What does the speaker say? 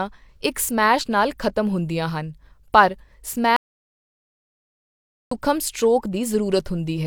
ਇੱਕ ਸਮੈਸ਼ ਨਾਲ ਖਤਮ ਹੁੰਦੀਆਂ ਹਨ, ਪਰ ਸਮੈਸ਼ ਸੂਖਮ ਸਟਰੋਕ ਦੀ ਜ਼ਰੂਰਤ ਹੁੰਦੀ